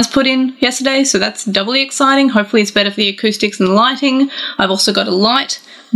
put in yesterday, so that's doubly exciting. Hopefully, it's better for the acoustics and the lighting. I've also got a light